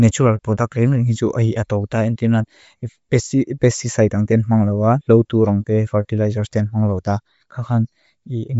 natural product léng léng hi tsu áhi átóta, é ní nát pesticide áng téi áng manglóla, ló tú rongbe, fertilizers téi áng manglóta. Héngi